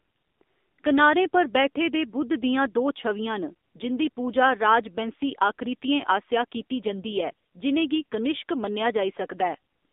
किनारें पर बैठे दे बुद्ध दियां दो छवियां न, जिं'दी पूजा राज बैंस्सी आकृतियें आसेआ कीती जंदी ऐ, जि'नें गी कनिश्क मन्नेआ जाई सकदा ऐ।